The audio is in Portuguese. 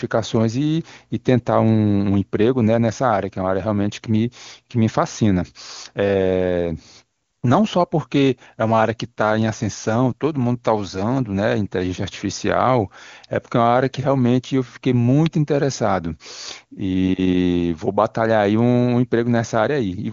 certificações e, e tentar um, um emprego, né, nessa área, que é uma área realmente que me, que me fascina. É, não só porque é uma área que está em ascensão, todo mundo está usando, né, inteligência artificial, é porque é uma área que realmente eu fiquei muito interessado e vou batalhar aí um, um emprego nessa área aí. E